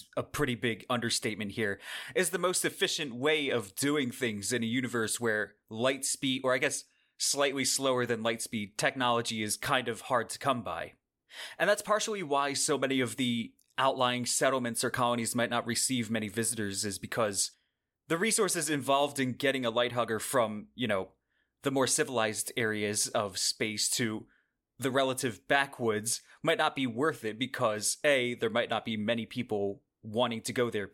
a pretty big understatement here, is the most efficient way of doing things in a universe where light speed, or I guess slightly slower than light speed technology is kind of hard to come by. And that's partially why so many of the outlying settlements or colonies might not receive many visitors is because the resources involved in getting a light hugger from, you know, the more civilized areas of space to the relative backwoods might not be worth it because A, there might not be many people wanting to go there,